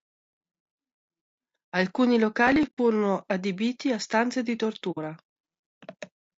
Alcuni locali furono adibiti a stanze di tortura.